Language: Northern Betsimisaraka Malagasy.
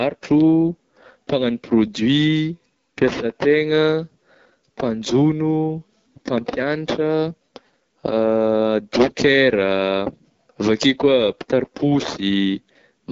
mpivarotro, mpagnagno produit, mpisan-tegna, mpanjogno, mpampiagnatra, dôkera, avy akeo koa mpitary posy,